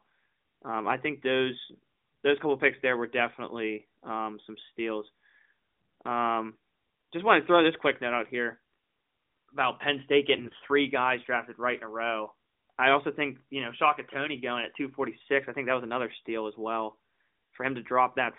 um, I think those those couple picks there were definitely um, some steals. Um, just want to throw this quick note out here about Penn State getting three guys drafted right in a row. I also think you know Shaka Toney going at 246. I think that was another steal as well for him to drop that